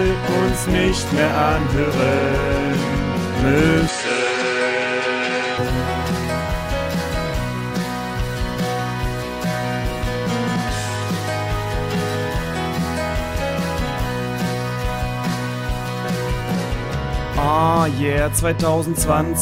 nicht mehr anhören müssen. Ah, oh yeah, 2020,